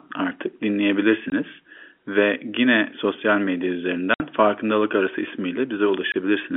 artık dinleyebilirsiniz. Ve yine sosyal medya üzerinden Farkındalık Arası ismiyle bize ulaşabilirsiniz.